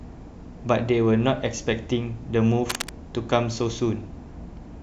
but they were not expecting the move to come so soon